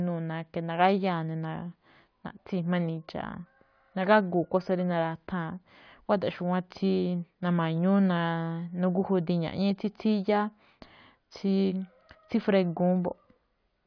inuu̱ na̱ka̱ nagáyáa̱ ne̱, na- naꞌtsíi̱n ga̱jma̱á nindxa̱a̱ꞌ, nagágu̱u̱ kósa̱ rí naratháa̱n, guáda̱ꞌ xu̱wán tsí na̱ma̱ñúú nagóó judiin ña̱ꞌíín tsí tsíyáá. Tsí tsífrigu̱ún mbo̱ꞌ